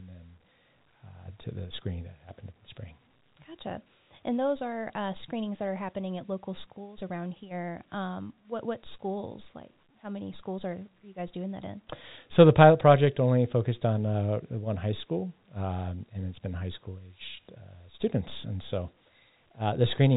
then uh, to the screening that happened in the spring. Gotcha. And those are uh, screenings that are happening at local schools around here. Um, what what schools like? How many schools are, you guys doing that in? So the pilot project only focused on uh, one high school, um, and it's been high school aged uh, students. And so uh, the screening